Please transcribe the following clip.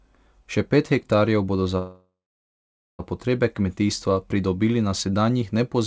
Še pet hektarjev bodo za potrebe kmetijstva pridobili na sedanjih